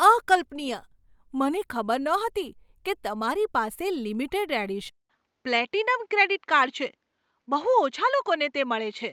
અકલ્પનીય! મને ખબર નહોતી કે તમારી પાસે limited edition platinum credit card છે. બહુ ઓછા લોકોને તે મળે છે.